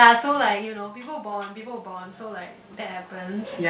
so like you know people bond people bond so like that happens